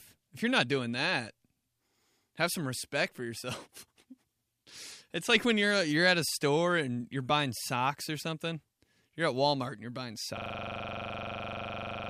If you're not doing that, have some respect for yourself. it's like when you're you're at a store and you're buying socks or something. You're at Walmart and you're buying socks.